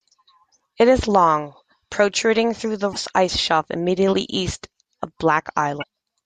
It is long, protruding through the Ross Ice Shelf immediately east of Black Island.